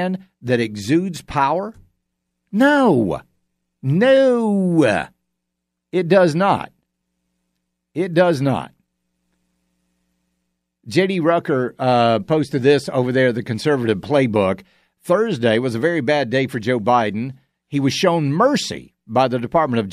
that exudes power? No. No. It does not. It does not. J.D. Rucker uh, posted this over there, the conservative playbook. Thursday was a very bad day for Joe Biden. He was shown mercy by the Department of